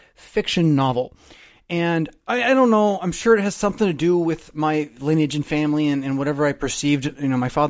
fiction novel and I, I, don't know. I'm sure it has something to do with my lineage and family and, and whatever I perceived, you know, my father